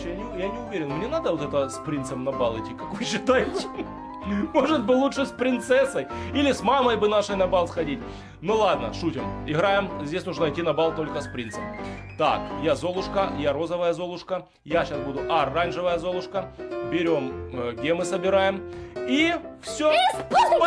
еще не, я не уверен, мне надо вот это с принцем на бал идти, как вы считаете? Может бы лучше с принцессой или с мамой бы нашей на бал сходить. Ну ладно, шутим. Играем. Здесь нужно идти на бал только с принцем. Так, я Золушка, я розовая Золушка, я сейчас буду оранжевая Золушка. Берем э, гемы, собираем. И все. И